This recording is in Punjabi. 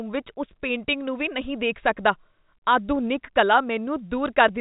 ਵਿੱਚ ਉਸ ਪੇਂਟਿੰਗ ਨੂੰ ਵੀ ਨਹੀਂ ਦੇਖ ਸਕਦਾ, ਆਧੁਨਿਕ ਕਲਾ ਮੈਨੂੰ ਦੂਰ ਕਰ